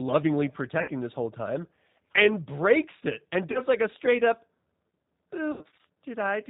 lovingly protecting this whole time, and breaks it and does like a straight up, oops, did I do